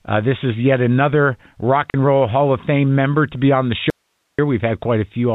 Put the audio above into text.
Uh, this is yet another Rock and Roll Hall of Fame member to be on the show year. We've had quite a few